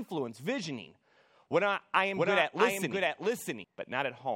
influence, visioning. When I, I am good at listening, but not at